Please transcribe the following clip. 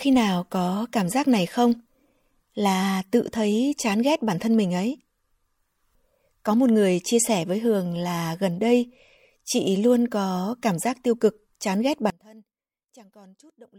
khi nào có cảm giác này không? Là tự thấy chán ghét bản thân mình ấy. Có một người chia sẻ với Hường là gần đây chị luôn có cảm giác tiêu cực, chán ghét bản thân, chẳng còn chút động